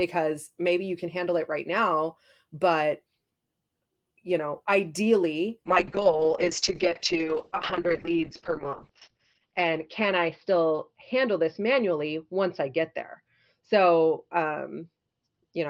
because maybe you can handle it right now but you know ideally my goal is to get to 100 leads per month and can I still handle this manually once I get there? So, um, you know,